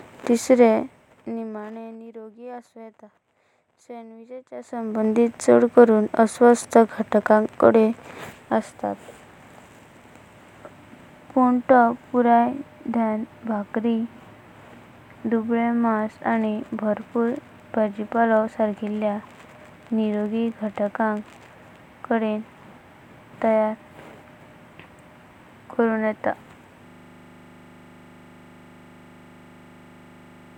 आनि निमाणे निरोगी असून येता सांदविचाचो संबंधी चड करुणा अस्वास्थ घटकांकवेडॆनं असता। पण तो पुरा धण्य भाकरी, दुबळे मांस, आनि भरपूर भाजिपालो सरकिल्ल्या निरोगी घटकाकवेडॆनं तयार करुण येता।